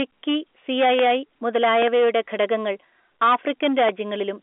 FICCI, CII മുതലായവയുടെ ഘടകങ്ങള്‍ African‍ രാജ്യങ്ങളിലും